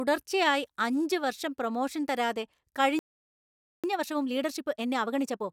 തുടർച്ചയായി അഞ്ച് വർഷം പ്രമോഷൻ തരാതെ കഴിഞ്ഞ വർഷവും ലീഡർഷിപ്പ് എന്നെ അവഗണിച്ചപ്പോ